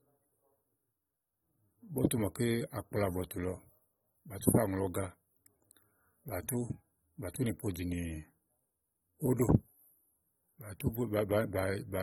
bɔ́tù màaké, akplabɔ̀tù lɔ bà tú fàŋlɔ uga, bà tù, bàtùni podini òdò, bà tú báàyi bàáyi bàá bàá bà